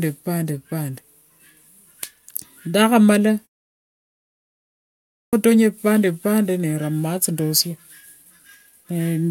evipande. ndakhamala, khutonya vipande, nera umathi ndosia. Nendera